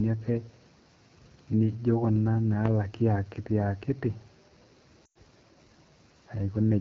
nalaki akiti akiti aiko nejia